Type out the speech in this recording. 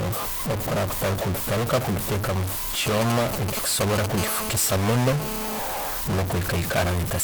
oburaba butagiitaliika, kugiteeka omukyooma ekikusobora gifukiisa muuno nukwo akaikara